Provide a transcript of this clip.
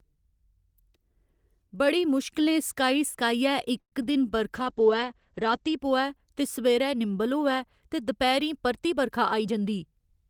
बड़ी मुश्कलें स्काई स्काइयै इक दिन बरखा पौऐ राती पौऐ ते सवेरै निम्बल होऐ ते दपैह्‌रीं परती बरखा आई जंदी